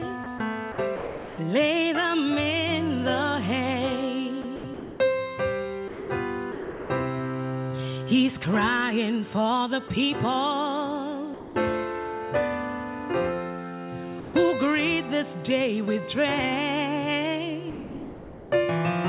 lay them in the hay. He's crying for the people. this day with dread,